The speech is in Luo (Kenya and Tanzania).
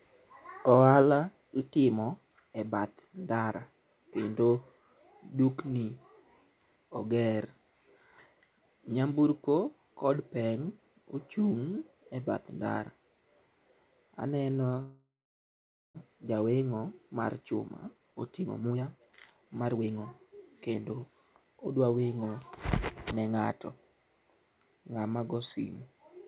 ohala itimo e bath ndara kendo dukni oger. Nyamburko kod peng' ochung' e bath ndara. Aneno jaweng'o mar chuma koting'o muya mar weng'o kendo odwa weng'o ne ng'ato ng'ama go simu